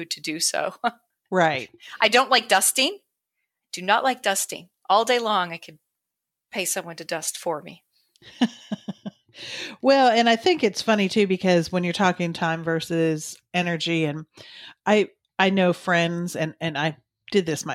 to do so. right. I don't like dusting. Do not like dusting. All day long, I could pay someone to dust for me. Well, and I think it's funny too because when you're talking time versus energy and I I know friends and and I did this